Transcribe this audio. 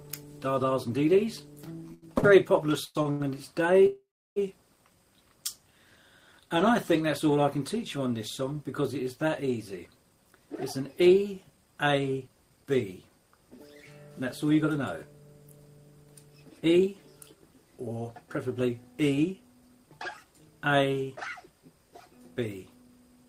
very popular song in its day. And I think that's all I can teach you on this song because it is that easy. It's an E, A, B. And that's all you got to know. E, or preferably E, A, B.